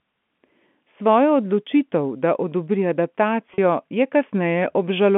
Svojo odločitev, da odobri adaptacijo, je kasneje